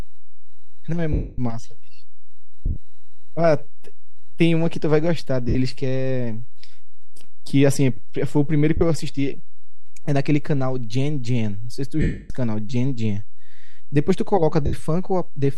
Não, é massa. Ah, Tem uma que tu vai gostar deles, que é. Que assim, foi o primeiro que eu assisti. É naquele canal Gen Gen. Não sei se tu canal, Gen Gen. Depois tu coloca The Funk, The